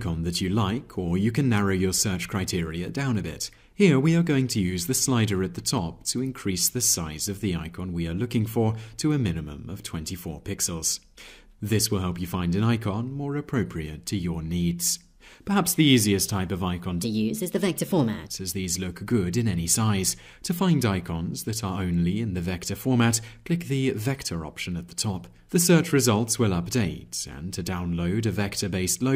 icon that you like, or you can narrow your search criteria down a bit. Here we are going to use the slider at the top to increase the size of the icon we are looking for to a minimum of 24 pixels. This will help you find an icon more appropriate to your needs. Perhaps the easiest type of icon to use is the vector format, as these look good in any size. To find icons that are only in the vector format, click the Vector option at the top. The search results will update, and to download a vector-based